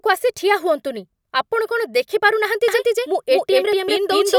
ଆସି ଠିଆ ହୁଅନ୍ତୁନି । ଆପଣ କ'ଣ ଦେଖିପାରୁନାହାନ୍ତି ଯେ ମୁଁ ଏ.ଟି.ଏମ୍. ରେ ପିନ୍ ଦଉଛି?